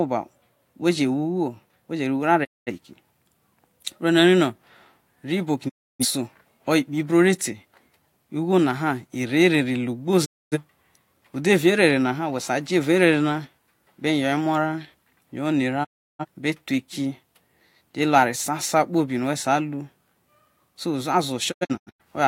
ku fie. Wa ikpe ibro ri te igho na ho ero erie re logbo ze uderi erere be yo emo ra be yo oni ra be thuo eki bi hio eware sasa no were ta lu so uzuazo utioye na oye oware